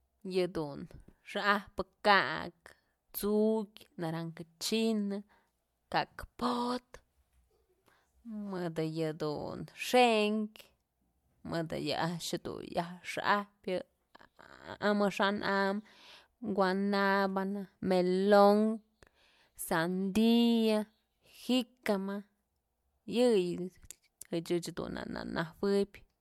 yëdun xa'ajpë ka'akë, tsu'ukyë, naranja china, ka'ak potë, mëdë yëdun xënkyë, mëdë yë a'ax du yaj xa'ajpyë amaxa'an am guanabana, melon, sandia, jicacama, yëyëch ëch dun najuëb.